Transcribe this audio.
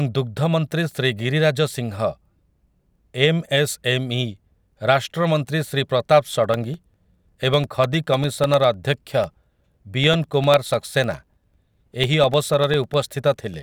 ଦୁଗ୍ଧ ମନ୍ତ୍ରୀ ଶ୍ରୀ ଗିରିରାଜ ସିଂହ, ଏମ୍ଏସ୍ଏମ୍ଇ ରାଷ୍ଟ୍ରମନ୍ତ୍ରୀ ଶ୍ରୀ ପ୍ରତାପ ଷଡଙ୍ଗୀ ଏବଂ ଖଦି କମିଶନର ଅଧ୍ୟକ୍ଷ ବିୟନ କୁମାର ସକ୍ସସେନା ଏହି ଅବସରରେ ଉପସ୍ଥିତ ଥିଲେ ।